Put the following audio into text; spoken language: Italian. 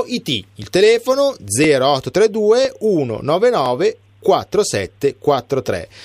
Il telefono 0832 199 4743.